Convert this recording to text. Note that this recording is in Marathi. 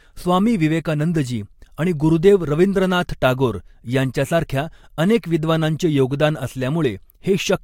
स्वामी विवेकानंदजी आणि गुरुदेव रवींद्रनाथ टागोर यांच्यासारख्या अनेक विद्वानांचे योगदान असल्यामुळे हे शक्य